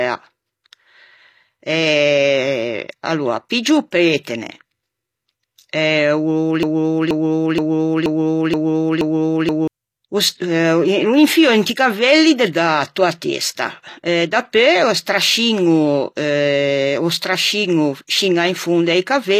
Eh aloa piggio o petene, o o l'infio inti cavelli de d'ato a-a testa, dapeu ô strasciño eh ô strasciño sciña in fondo a-i cavelli